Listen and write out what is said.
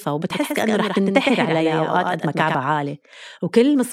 وبتحس كأنه رح تنتحر عليها أوقات قد ما كعبها عالي وكل مسمار